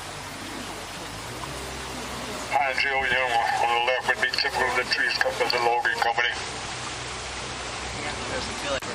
Pine Hill, you on the left would be typical of the trees cut by the Lord.